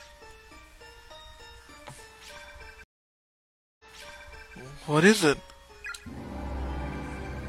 what is it?